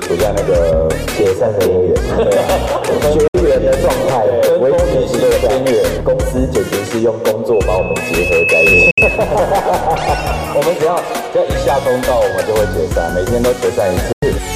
处在那个解散的边缘，绝缘的状态，危机时刻的边缘。公司简直是用工作把我们结合在一起。我们只要只要一下公告，我们就会解散，每天都解散一次。